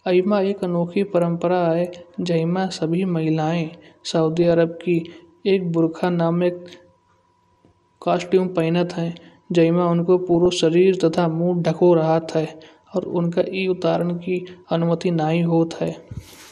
एमा एक अनोखे परंपरा है। जय मा सभे महिलाएं सउदी अरब की एक बुर्खा नमक कस्तुम पहनत हय। जय मा उनको पूरा सरीर और मुंह ढको रहते हय। उनका ई उतारन की अनुमति ना ही होत हय।